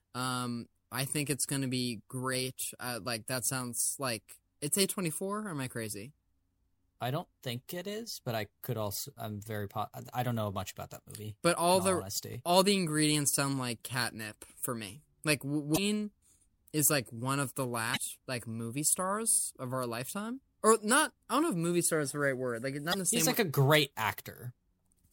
Um, I think it's going to be great. Uh, like that sounds like it's a twenty four. Am I crazy? I don't think it is, but I could also. I'm very. Po- I don't know much about that movie. But all the honesty. all the ingredients sound like catnip for me. Like Joaquin yeah. is like one of the last like movie stars of our lifetime or not. I don't know if movie star is the right word. Like not in the same. He's like way. a great actor.